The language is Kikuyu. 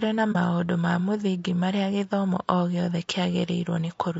na maũndũ ma mũthingi marĩa gĩthomo o gĩothe kĩagĩrĩirũo nĩ